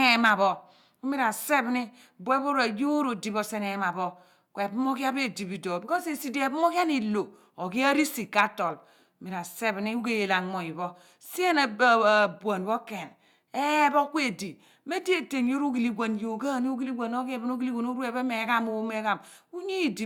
ema pho ku mi ra seph ni bue pho rei yoor odi bo sien ema pho ku ephomoghian edi bo iduo pho b/kios esi di ephomoghian ilo oghia risigh ka tol mira seph ni abuan pho khen epho kun edi mem di eten yoor ughilighuan yoghani oghilighuan oghi ephen oghilighuan oru ephan we ghmo me gham ku nyidipho